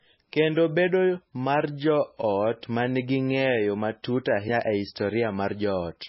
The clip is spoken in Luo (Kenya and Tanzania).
Kendo bedo mar joot ma nigi ng�eyo matut ahinya e historia mar joot.